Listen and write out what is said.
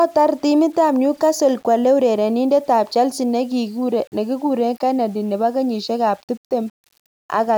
Kkotar timit ab New Castle kwalei urenenindet ab Chelsea nekikure Kenedy nebo kenyishek ab tip tem